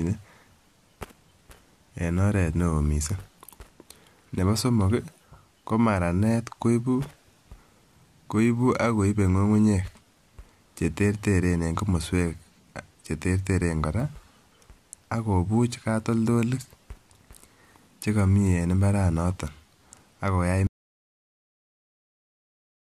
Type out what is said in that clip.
en oret neo missing, nebo somok kii ko maranet koibun ak koibe ngungunyek cheterteren en komoswek cheterteren Koraa ak kobuch kotoldoloik chekomii en imbaranoton ak koyai